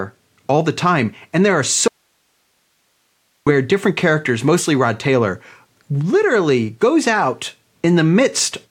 all the time, and there are so where different characters, mostly Rod Taylor, literally goes out in the midst